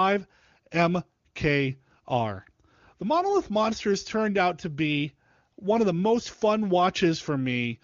5MKR. The Monolith Monsters turned out to be one of the most fun watches for me